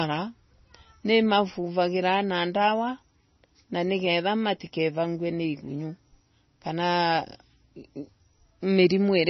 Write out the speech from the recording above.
nimavuvaga na niketha. matikerangwe ni igunyo kano ni mirimu iria